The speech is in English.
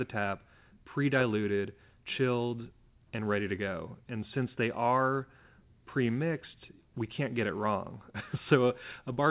the tap, pre-diluted, chilled, and ready to go. And since they are pre-mixed, we can't get it wrong. so a, a,